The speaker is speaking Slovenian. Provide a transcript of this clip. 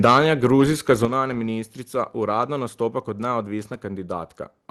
Nekdanja gruzijska zunanja ministrica uradno nastopa kot neodvisna kandidatka,